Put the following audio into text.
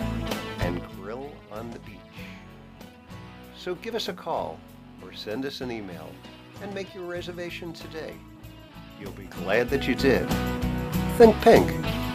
and grill on the beach. So give us a call or send us an email and make your reservation today. You'll be glad that you did. Think pink.